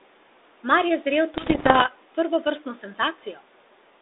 Mar je zrel tudi za prvovrstno senzacijo?